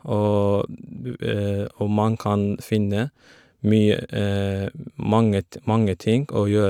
og Og man kan finne mye mange t mange ting å gjøre.